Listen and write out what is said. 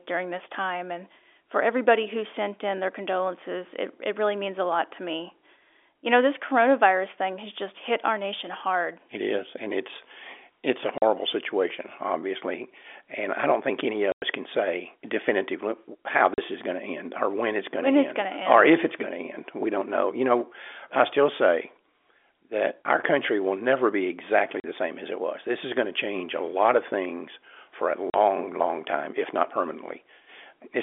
during this time and for everybody who sent in their condolences. It, it really means a lot to me. You know, this coronavirus thing has just hit our nation hard. It is. And it's it's a horrible situation, obviously. And I don't think any of us can say definitively how this is going to end or when it's going to end, end or if it's going to end. We don't know. You know, I still say that our country will never be exactly the same as it was. This is going to change a lot of things for a long, long time, if not permanently. It's